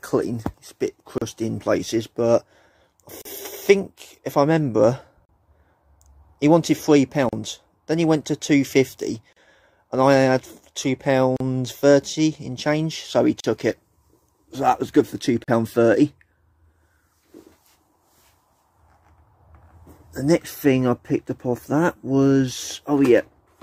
clean. It's a bit crusty in places, but I think if I remember, he wanted three pounds. Then he went to two fifty, and I had two pounds thirty in change, so he took it. So that was good for £2.30. The next thing I picked up off that was, oh yeah,